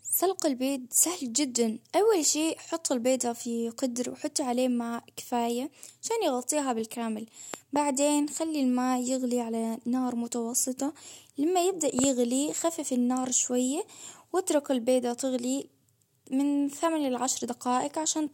سلق البيض سهل جدا، أول شي حط البيضة في قدر وحطي عليه مية كفاية عشان يغطيها بالكامل، بعدين خلي الماي يغلي على نار متوسطة، لما يبدأ يغلي يخفف النار شوية ،وأترك البيضة تغلي من ثماني لعشر دقائق ،عشان